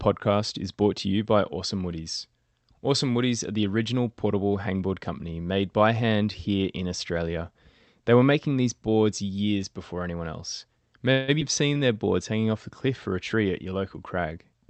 podcast is brought to you by Awesome Woodies. Awesome Woodies are the original portable hangboard company made by hand here in Australia. They were making these boards years before anyone else. Maybe you've seen their boards hanging off the cliff or a tree at your local crag.